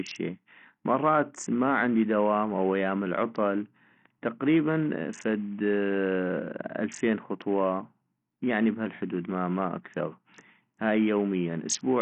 شي مرات ما عندي دوام او ايام العطل تقريبا فد الفين خطوة يعني بهالحدود ما ما اكثغ هاي يوميا -